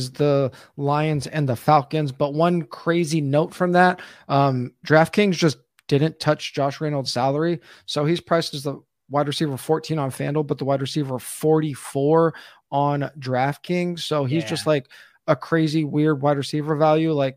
is the Lions and the Falcons. But one crazy note from that um, DraftKings just didn't touch Josh Reynolds' salary. So he's priced as the wide receiver 14 on FanDuel, but the wide receiver 44 on DraftKings. So he's yeah. just like a crazy, weird wide receiver value. Like,